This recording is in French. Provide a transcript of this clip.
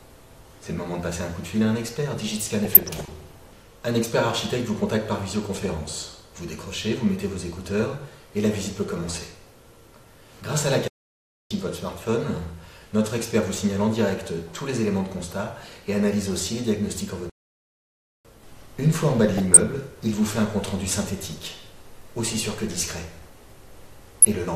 C'est le moment de passer un coup de fil à un expert, DigitScan est fait pour vous. Un expert architecte vous contacte par visioconférence. Vous décrochez, vous mettez vos écouteurs et la visite peut commencer. Grâce à la équipe votre smartphone, notre expert vous signale en direct tous les éléments de constat et analyse aussi les diagnostics en votre Une fois en bas de l'immeuble, il vous fait un compte-rendu synthétique, aussi sûr que discret et le